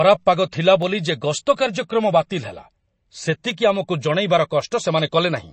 ଖରାପ ପାଗ ଥିଲା ବୋଲି ଯେ ଗସ୍ତ କାର୍ଯ୍ୟକ୍ରମ ବାତିଲ ହେଲା, ସେତିକି ଆମକୁ ଜଣାଇବାର କଷ୍ଟ ସେମାନେ କଲେନାହିଁ।